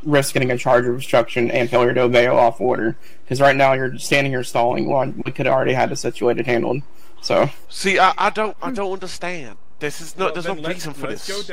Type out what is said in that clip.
risk getting a charge of obstruction and failure to obey a off order. Because right now you're standing here stalling. One, we could have already had the situated handled. So see, I, I don't, I don't understand. This is no, well, there's no reason for let's this. Let's go